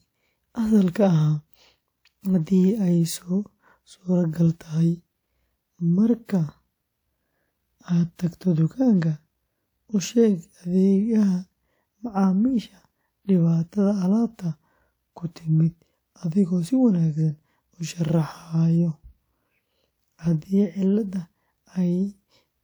asalka ahaa haddii ay suuragal tahay. Marka aad tagto dukaanka, u sheeg adeegaha macaamiisha dhibaatada alaabta ku timid, adigoo si wanaagsan u sharaxaya. Haddii cilladda ay